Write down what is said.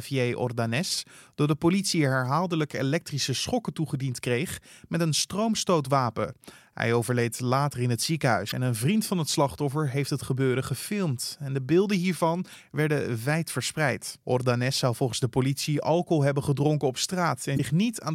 Javier Ordanes door de politie herhaaldelijk elektrische schokken toegediend kreeg met een stroomstootwapen. Hij overleed later in het ziekenhuis en een vriend van het slachtoffer heeft het gebeuren gefilmd. En de beelden hiervan werden wijd verspreid. Ordanes zou volgens de politie alcohol hebben gedronken op straat en zich niet aan